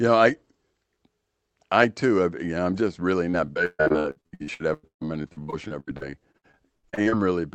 you know i i too have, you know, i'm just really not big on that you should have a 10 minute devotion every day i am really